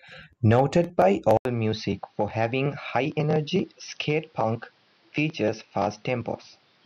Noted by AllMusic for having "high-energy", skate punk features fast tempos.